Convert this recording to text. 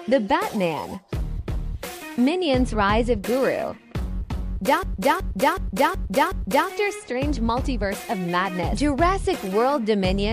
The Batman Minions Rise of Gru Doctor Strange Multiverse of Madness Jurassic World Dominion